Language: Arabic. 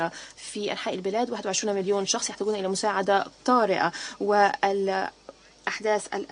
في أنحاء البلاد 21 مليون شخص يحتاجون إلى مساعدة طارئة والأحداث